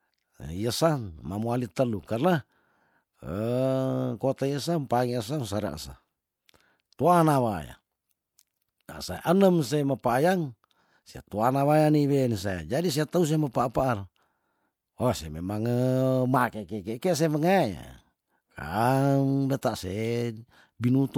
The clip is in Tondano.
ehiyesan mamuali telu karn kote eisem pangesem serese tuana waya kase enem se mepeayang setuana wayani weense jadi se tau semepaarpaar ohse memange makekeikeke semeng weta se bintulen